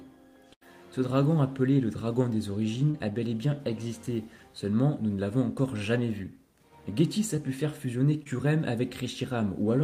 Ce dragon appelé le dragon des origines a bel et bien existé, seulement nous ne l'avons encore jamais vu. Getis a pu faire fusionner Kurem avec Reshiram ou alors